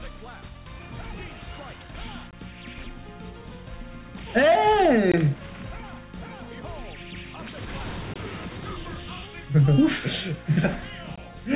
¡Eh! Uf.